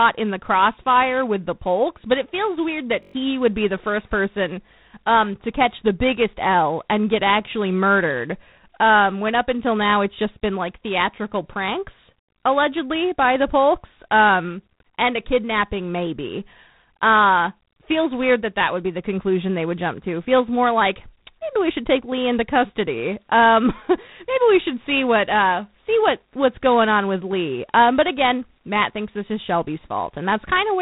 caught in the crossfire with the Polks, but it feels weird that he would be the first person um, to catch the biggest L and get actually murdered. Um, when up until now, it's just been like theatrical pranks, allegedly, by the Polks, um, and a kidnapping, maybe. Uh, feels weird that that would be the conclusion they would jump to. Feels more like maybe we should take Lee into custody. Um, maybe we should see what uh, see what what's going on with Lee. Um, but again, Matt thinks this is Shelby's fault, and that's kind of